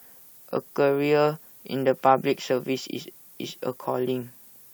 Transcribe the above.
A career in the Public Service is is A calling